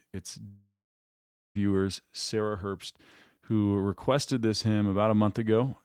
it's viewers, Sarah Herbst, who requested this hymn about a month ago,